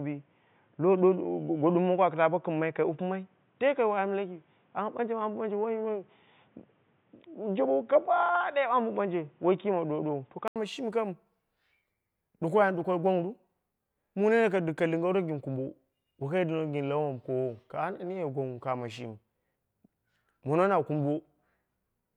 shombi lolo godɨm mongo aka taa bo kɨmmai kai wupɨmai daikai wai ayim laki, ambo maamu ɓanje, wowun yimmaiyu, wu jaɓowu gaba daya ambo mɨ banje woi ki mɨ duwau to kamo shimi kam ɗukoi an yima gwangru? Kuma nene ka gindɨko gɨn kumbo woi kai lau woma koowou to an ye woma koomuu kamo woi shimi, mono na kumbo